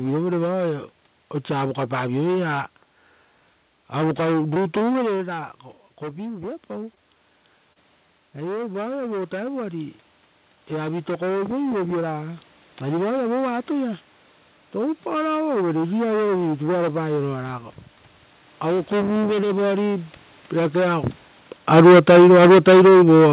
vere vao oaia avukapavioveira, ra avuka rutu vere ra kopiu viapau. Ari vao vo vutao ari eva vi tokovoipai vovioraga ari va vova aioa vova atoia oaiava toupaoro avauvere, riroara rutuia vearopa aiororutu varao oisio, aue